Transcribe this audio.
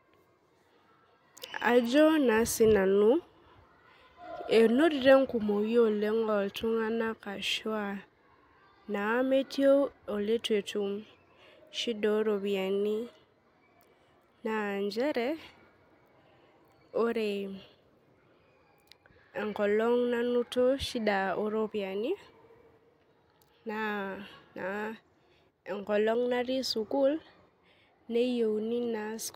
Ajo na sinanu einotito enkumoi oleng oltunganak ashu aa nametii olituetum shida oropiyiani na nchere ore enkolong nainoto shida oropiyiani na enkolong natii sukul neyieuni